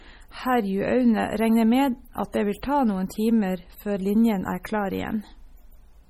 Herjuaune regner med at det vil ta noen timer før linjen er klar igjen.